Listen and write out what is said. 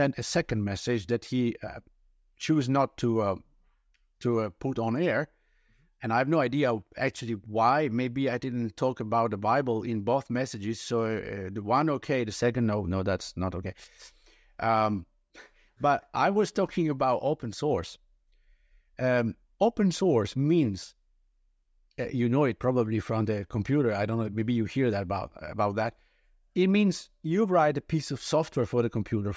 a second message that he uh, chose not to uh, to uh, put on air and I have no idea actually why. Maybe I didn't talk about the Bible in both messages. So uh, the one okay, the second no, no, that's not okay. Um, but I was talking about open source. Um, open source means uh, you know it probably from the computer. I don't know. Maybe you hear that about about that. It means you write a piece of software for the computer,